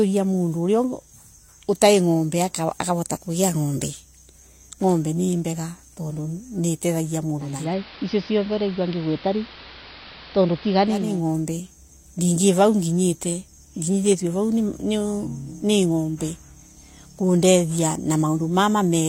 mundu uria utai na ngombe akavota kugea ngombe ngombe ni mbega tondo nitethiagia mondo na njira icio ciuthee aregua ngigweta tondo tiga ni ngombe ndingivau nginyithitwe vau ni ngombe kudethia na maundu mau